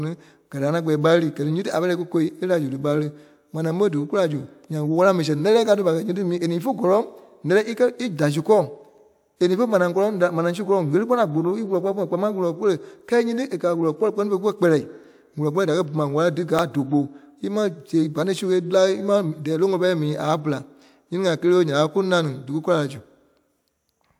kɛ́-ní- kɛ-ní a naa kpɛ́ɛ ɓa ɣili. Kɛ-ní nyíti a pai lɛɛ kù kwôi è lɛɛ la zu dí ɓa ɣili. Manaa ɓe dí kù kula zu. Nyaŋ ɣele-wàla mii sɛn lɛ́lɛɛ ka tí. Ya kɛ́ nyíti mii, a ní ífe kɔ́lɔŋ nɛ̀lɛɛ ikɛ- í da zu gɔ́ɔ. E ní ífe manaa kɔ́lɔŋ, da manaa su gɔ́ɔ e li nɔ́ a kpono íwulɔ gbɔlu gbɔlu pu ma kpaa máŋ wulɔ kole, kɛ́ɛ nyiti a kɛ a wùlɔ gbɔlu kpɛ́ni fêi kukɛ́ kpɛlɛɛ. Wùlɔ gbɔlu da káa bu ma ɣele-wàla díkɛ a dóu-ɓɔ. I máŋ zeɣe pani su è làa, í máŋ dɛ́ɛ ǹoloŋ pɔ́ a mii a pela. Nyiŋi-ŋai kélee ɓe nya ɓe kunâŋ ní díku kula la zu.